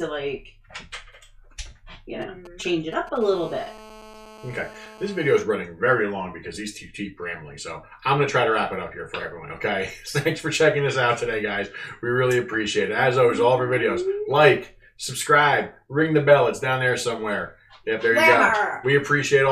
to like you know, mm. change it up a little bit. Okay. This video is running very long because these two keep rambling. So I'm going to try to wrap it up here for everyone. Okay. Thanks for checking this out today, guys. We really appreciate it. As always, all of our videos, mm-hmm. like, subscribe, ring the bell. It's down there somewhere. Yep, there you go. We appreciate all